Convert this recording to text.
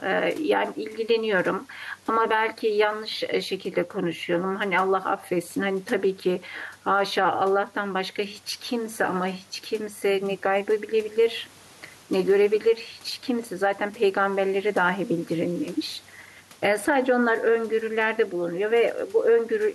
e, yani ilgileniyorum ama belki yanlış e, şekilde konuşuyorum. Hani Allah affetsin. Hani tabii ki haşa Allah'tan başka hiç kimse ama hiç kimse ne gaybı bilebilir ne görebilir hiç kimse zaten peygamberlere dahi bildirilmemiş. E, sadece onlar öngörülerde bulunuyor ve bu öngörüleri